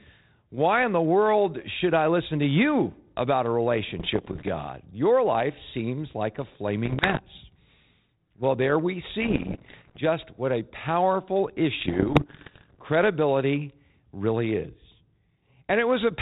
why in the world should I listen to you? about a relationship with God. Your life seems like a flaming mess. Well, there we see just what a powerful issue credibility really is. And it was a